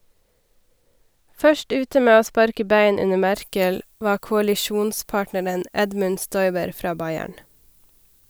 Først ute med å sparke bein under Merkel var koalisjonspartneren Edmund Stoiber fra Bayern.